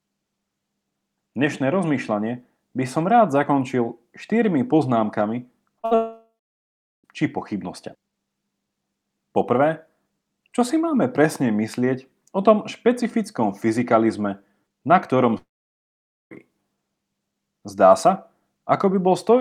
Dnešné rozmýšľanie by som rád zakončil štyrmi poznámkami alebo či pochybnosťami. Poprvé, čo si máme presne myslieť o tom špecifickom fyzikalizme, na ktorom stojí? Zdá sa, ako by bol